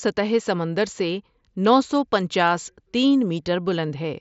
سطح سمندر سے نو سو پنچاس تین میٹر بلند ہے ۔